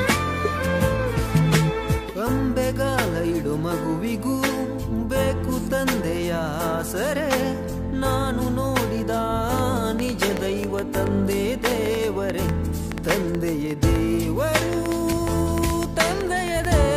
ಬೇಕು ತಂದೆಯ ಸರೆ ನಾನು ನೋಡಿದ ನಿಜ ದೈವ ತಂದೆ ದೇವರೇ ತಂದೆಯ ದೇವರು